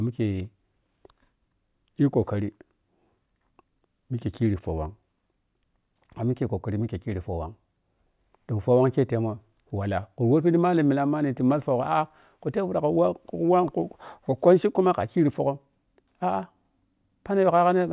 mike yi kokari mi ki kira phowhang ma mike yi kokari miki kiri phowhan toh phowhang kei temoh walla kar wor phiɗi manni millam manni ti mmazz fogho kaitep ka ku whang kwanci kuma ka kiri phoghoi phanang ɗi kayaggaiya